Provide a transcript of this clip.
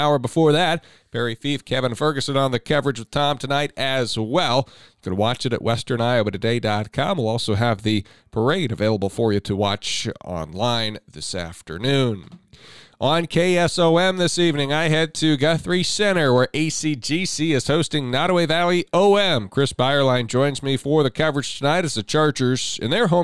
hour before that. Perry Fief, Kevin Ferguson on the coverage with Tom tonight as well. You can watch it at westerniowatoday.com. We'll also have the parade available for you to watch online this afternoon. On KSOM this evening, I head to Guthrie Center where ACGC is hosting Nodaway Valley OM. Chris Byerline joins me for the coverage tonight as the Chargers, in their